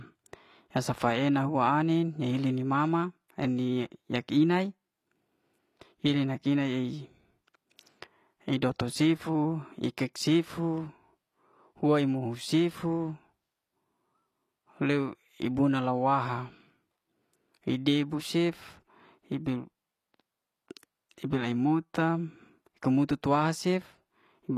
ya safa en'nam wa ai'nin ye ely'ni mama eny yak'inai. ely nak kina ei i do to sifu, ikok sifu, huaimu sifu loy ibuna la wa'ha idi'bu cef ibe lai mutam ko mutu to a'sif iba